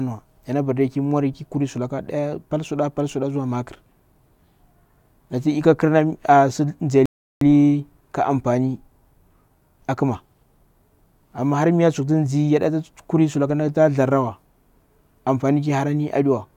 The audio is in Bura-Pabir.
panwa yana bara de ki wuti sulaka daya, pal suda pal sudu zuwa makr. Nati ei kha hirna atsokti ndze ka anta ni akhma, amma har miya tsokti ndzei yaɗa tsokti kuri sulaka nati ada thzdgarrawa anfani ki harani adawa.